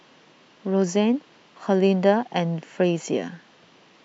Roxane Herlinda and Frazier